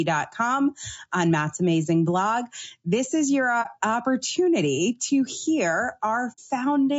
on Matt's amazing blog, this is your uh, opportunity to hear our founding